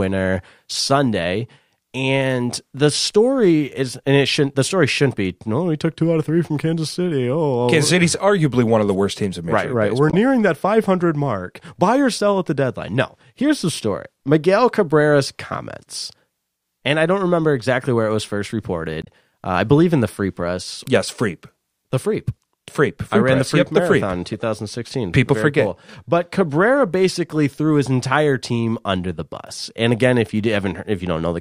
winner Sunday. And the story is, and it shouldn't. The story shouldn't be. No, we took two out of three from Kansas City. Oh, oh Kansas City's arguably one of the worst teams in Major Right, right. We're nearing that 500 mark. Buy or sell at the deadline. No, here's the story. Miguel Cabrera's comments, and I don't remember exactly where it was first reported. Uh, I believe in the Free Press. Yes, Freep. The Freep. Freep. I ran the Freep, yep, the Marathon Freep. in 2016. People Very forget. Cool. But Cabrera basically threw his entire team under the bus. And again, if you haven't, if you don't know the